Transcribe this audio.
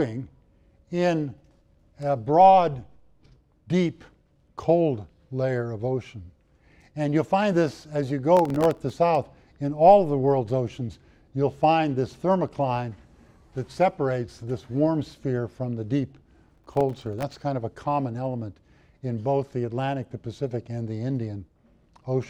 in a broad, deep, cold layer of ocean. And you'll find this as you go north to south in all of the world's oceans, you'll find this thermocline that separates this warm sphere from the deep cold sphere. That's kind of a common element in both the Atlantic, the Pacific, and the Indian Oceans.